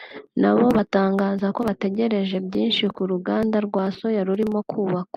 na bo batangaza ko bategereje byinshi ku ruganda rwa Soya rurimo kubakwa